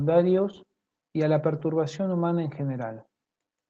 secundarios y a la perturbación humana en general.